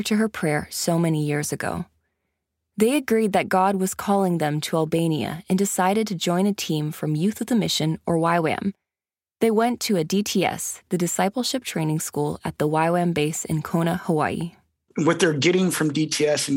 to her prayer so many years ago. They agreed that God was calling them to Albania and decided to join a team from Youth With A Mission, or YWAM. They went to a DTS, the discipleship training school at the YWAM base in Kona, Hawaii. What they're getting from DTS and